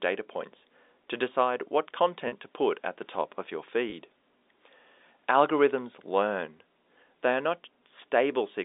data points to decide what content to put at the top of your feed. Algorithms learn. They are not stable